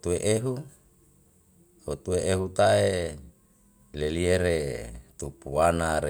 ehu otue ehu tae leliere tupuana